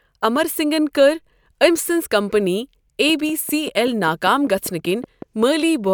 اَمر سِنٛگن کٔر أمۍ سٕنٛزِ company A B C L ناکام گژھنہٕ کِنۍ مٲلی